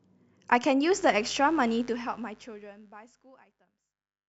I can use the extra money to help my children buy school items